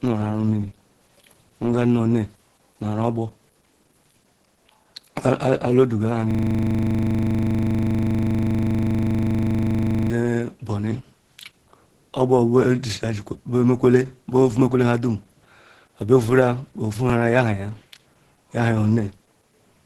na aru aru mini. Nrugam nu onne ma nu ogbor aa loadgan nu jea bonny, ogbor be dischargekwe lem be mekwolen be vumekpenha dum be he vuruya yahanya yahanya onne ya